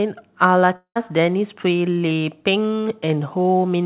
Alatas Denise Phua Lay Peng and Ho